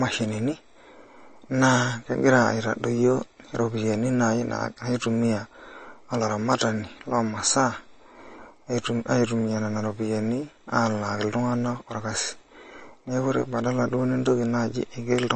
omashinini nakegira aitadoyio ropiyani na kaitumia olaramatani lomasaa aitumia nona ropiyani alaaki ltunganak Orkarsis, neaku ore badala duo nintoki naji aiger